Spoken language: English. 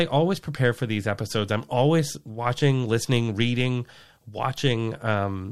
always prepare for these episodes, I'm always watching, listening, reading, watching um,